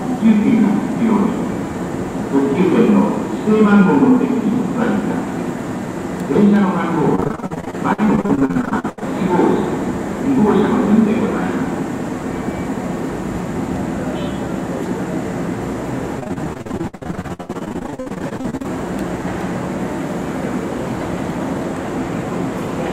特急券が必要です特急券の指定番号の席に座りください電車の番号は前の車から1号車2号車の